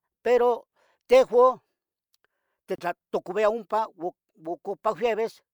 pero tehuan titlatocovia ompa tlaliuis